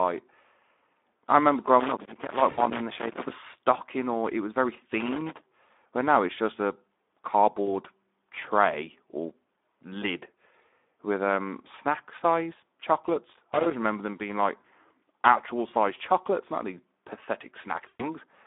Like I remember growing up, you get like one in the shape of a stocking, or it was very themed. But now it's just a cardboard tray or lid with um, snack size chocolates. I always remember them being like actual size chocolates, not these pathetic snack things.